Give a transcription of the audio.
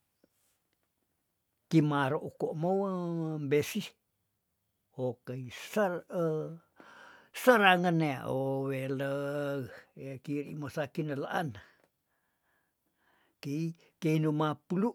kimarooh komouee besih okeisar eh serangen nea oweleh ya keri mosaki nelaan kei- kei numa pulu